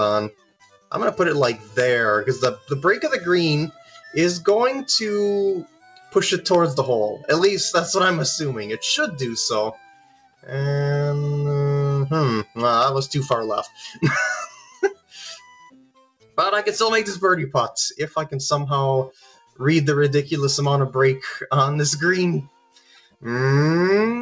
on. I'm gonna put it like there, because the, the break of the green is going to push it towards the hole. At least that's what I'm assuming. It should do so. And, uh, hmm, well, that was too far left. but I can still make this birdie putt, if I can somehow read the ridiculous amount of break on this green. Mm,